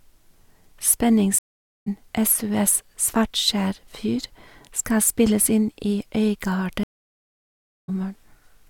Spenningsfilmen "SOS - Svartskjær fyr" skal spilles inn i Øygarden sommer.